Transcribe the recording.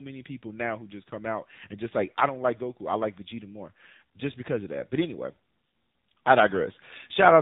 many people now who just come out and just like I don't like Goku. I like Vegeta more, just because of that. But anyway, I digress. Shout out